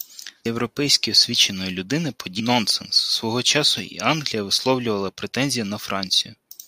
європейськи освіченої людини подібне нонсенс! Свого часу і Англія висловлювала претензії на Францію